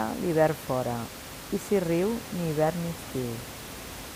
l'hivern fora; i si riu, ni hivern ni estiu.